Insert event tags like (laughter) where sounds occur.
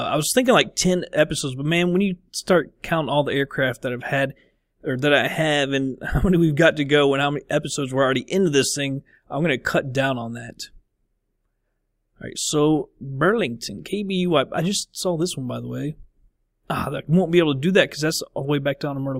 I was thinking like 10 episodes. But man, when you start counting all the aircraft that I've had or that I have and (laughs) how many we've got to go and how many episodes we're already into this thing, I'm going to cut down on that. All right, so Burlington, KBUY. I just saw this one, by the way. Ah, that won't be able to do that because that's all the way back down to Myrtle